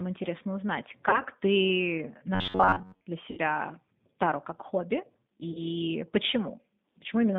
нам интересно узнать, как ты нашла для себя тару как хобби и почему? Почему именно